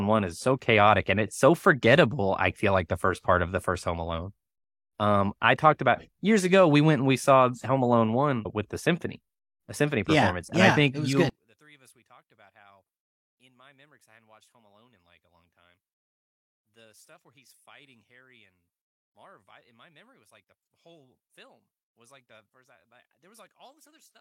1 is so chaotic and it's so forgettable. I feel like the first part of the first Home Alone. Um, I talked about years ago, we went and we saw Home Alone 1 with the symphony, a symphony performance. Yeah, and yeah, I think you, good. the three of us, we talked about how in my memory, because I hadn't watched Home Alone in like a long time, the stuff where he's fighting Harry and Marv, I, in my memory, was like the whole film was like the first, there was like all this other stuff.